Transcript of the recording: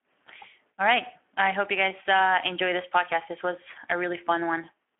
All right. I hope you guys uh, enjoy this podcast. This was a really fun one.